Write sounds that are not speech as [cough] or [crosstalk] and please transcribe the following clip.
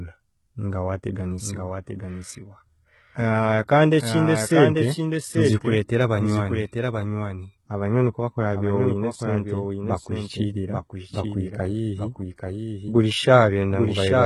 ninga waateganisibwa [hesitation] kandi ekindi eseete nizikureetera abanywani, abanywani kubakureeba oine sente bakuhikiirira bakuhika hiihi, buri shaaha benda ngu ba-